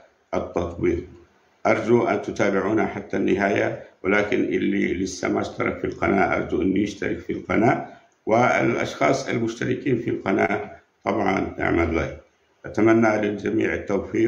التطبيق أرجو أن تتابعونا حتى النهاية ولكن اللي لسه ما اشترك في القناة أرجو أن يشترك في القناة والأشخاص المشتركين في القناة طبعا اعمل لايك أتمنى للجميع التوفيق